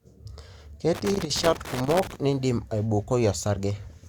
ketii irishat kumok nindim aibukoi osarge.